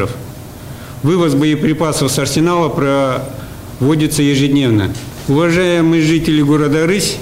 Вывоз боеприпасов с арсенала проводится ежедневно. Уважаемые жители города Арысь,